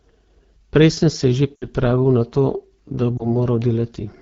Prej sem se že pripravil na to, da bom moral delati.